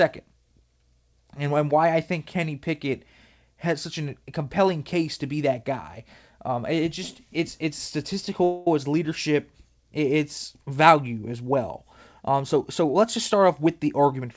second. And why I think Kenny Pickett has such a compelling case to be that guy. Um, it just it's it's statistical, it's leadership, it's value as well. Um, so so let's just start off with the argument